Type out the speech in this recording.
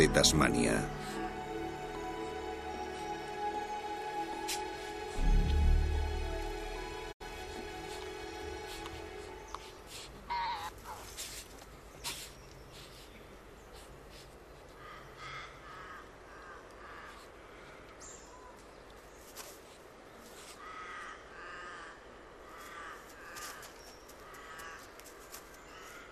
de Tasmania.